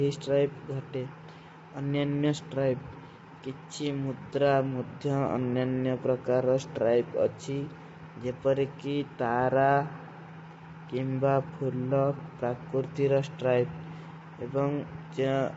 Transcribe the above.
ସ୍ଟ୍ରାଇଫ ଗୁଡେ। ଅନ୍ଯାନ୍ଯ ସ୍ଟ୍ରାଇଫ, କିଛୀ ମୁଦ୍ରା ମୁଦ୍ଧ୍ଯାନ ଅନ୍ଯାନ୍ଯ ପ୍ରାକାରା ସ୍ଟ୍ରାଇଫ ଅଚୀ। ଜେ ପର ଏକୀ ତାରା, କିଂବା, ଫୂର୍ଣା, ପ୍ରାକୂର୍ତୀ ରା ସ୍ଟ୍ରାଇଫ ଏବଂ